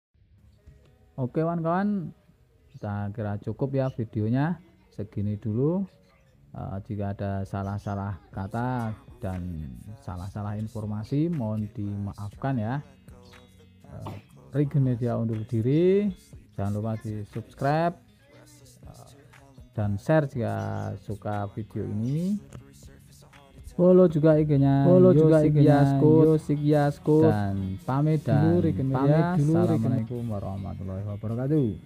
oke kawan-kawan kita kira cukup ya videonya segini dulu uh, jika ada salah-salah kata dan salah-salah informasi mohon dimaafkan ya uh, media undur diri jangan lupa di subscribe uh, eh, dan share jika suka video ini follow juga IG-nya Yosik Yaskut dan pamit dulu Riken Mirya assalamualaikum warahmatullahi wabarakatuh